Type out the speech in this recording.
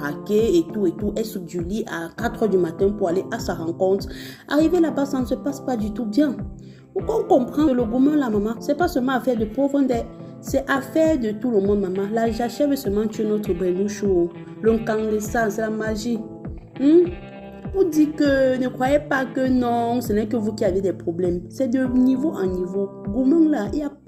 baraqué et tout et tout. Elle se du lit à 4 heures du matin pour aller à sa rencontre. arriver là-bas, ça ne se passe pas du tout bien. Ou qu'on comprend le gourmand, la maman, c'est pas seulement affaire de pauvre c'est affaire de tout le monde, maman. là j'achève seulement tuer notre Benouchou. Oh. c'est la magie. Hmm? Vous dites que ne croyez pas que non, ce n'est que vous qui avez des problèmes. C'est de niveau en niveau. Gourmand là, il n'y a